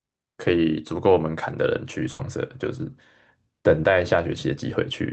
可以足够门槛的人去创社，就是等待下学期的机会去